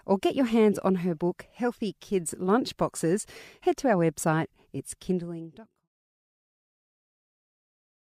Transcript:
or get your hands on her book, Healthy Kids Lunchboxes, head to our website. It's kinderling.com.au. You've been listening